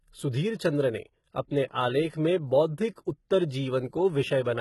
सुधीर चंद्र ने, अपने आलेख में, बौद्धिक उत्तरजीवन को, विषय